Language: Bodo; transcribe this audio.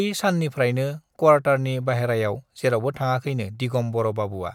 साननिफ्रायनो कवारटारनि बाहैरायाव जेरावबो थाङखै नौ दिगम् बर बाबुआ